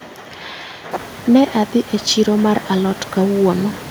Ne adhi e chiro mar alot kawuono